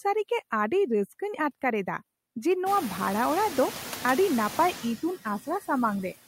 ᱥᱟᱹᱨᱤᱜᱮ ᱟᱹᱰᱤ ᱨᱟᱹᱥᱠᱟᱹᱧ ᱟᱴᱠᱟᱨᱮᱫᱟ ᱡᱮ ᱱᱚᱶᱟ ᱵᱷᱟᱲᱟ ᱚᱲᱟᱜ ᱫᱚ ᱟᱹᱰᱤ ᱱᱟᱯᱟᱭ ᱤᱛᱩᱱ ᱟᱥᱲᱟ ᱥᱟᱢᱟᱝᱨᱮ